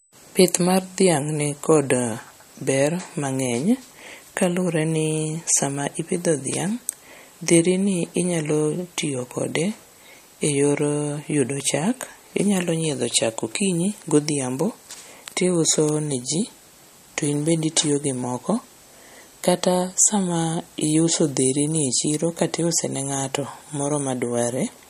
Pith mar dhiang' nikod ber mang'eny kaluwre ni sama ipidho dhiang', dherini inyalo tiyo kode e yor yudo chak. Inyalo nyiedho chak okinyi godhiambo tiuso ne ji to in bende itiyogi moko kata sama iuso dherini e chiro katiuse ne ng'ato moro ma dware